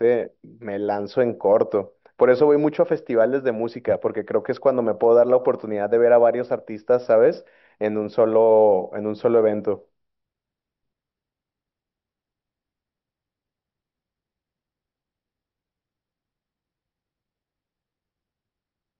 guste, me lanzo en corto. Por eso voy mucho a festivales de música, porque creo que es cuando me puedo dar la oportunidad de ver a varios artistas, ¿sabes? En un solo, en un solo evento.